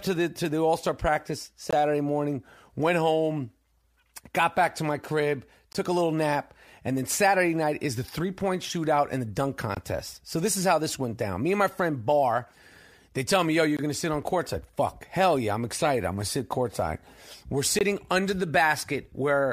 to the to the All Star practice Saturday morning. Went home, got back to my crib, took a little nap, and then Saturday night is the three point shootout and the dunk contest. So this is how this went down. Me and my friend Barr they tell me, yo, you're going to sit on courtside. Fuck. Hell yeah. I'm excited. I'm going to sit courtside. We're sitting under the basket where